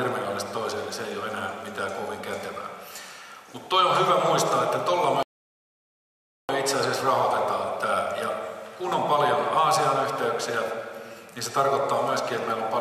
terminaalista toiseen, niin se ei ole enää mitään kovin kätevää. Mutta toi on hyvä muistaa, että tuolla me itse asiassa rahoitetaan tämä. Ja kun on paljon Aasian yhteyksiä, niin se tarkoittaa myöskin, että meillä on